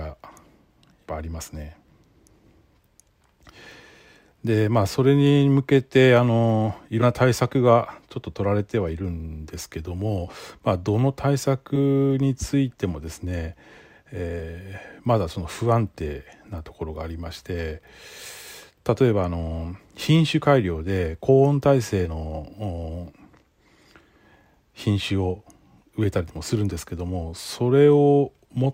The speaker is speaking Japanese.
がぱありますね。でまあそれに向けてあのいろな対策がちょっと取られてはいるんですけども、まあ、どの対策についてもですね、えー、まだその不安定なところがありまして例えばあの品種改良で高温耐性の品種を植えたりもするんですけどもそれを持っ